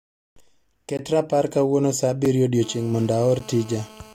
Ket rapar kawuono saa abirio ochiechieng' mondo aor tija